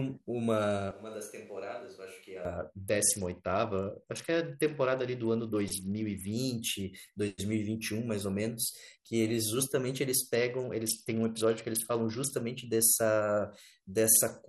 um- uma, uma das temporadas, eu acho que é a décima oitava, acho que é a temporada ali do ano dois dois mil mil e e vinte, dois mil e vinte e um, mais ou menos, que eles justamente eles pegam, eles têm um episódio que eles falam justamente dessa dessa